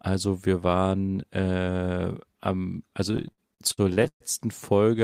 Also wir waren äh, am, also zur letzten Folge